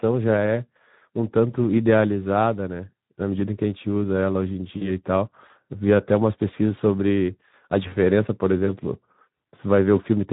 já é um tanto idealizada, né? Na medida em que a gente usa ela hoje em dia e tal. Eu Vi até umas pesquisas sobre a diferença, por exemplo, você vai ver o filme